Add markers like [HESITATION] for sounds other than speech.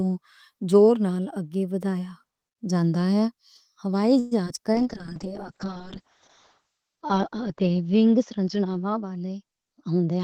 توں زور نال اگے ودھایا جاندا ہے۔ ہوائی جہاز کئی طرح آں دے آکار [HESITATION] اتے وِنگ سرنجنامہ والے ہوندے